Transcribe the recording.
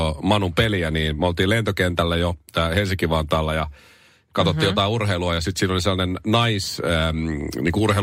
Manun peliä, niin me oltiin lentokentällä jo Helsinki-Vantaalla ja katsottiin mm-hmm. jotain urheilua ja sitten siinä oli sellainen nais, ähm, niinku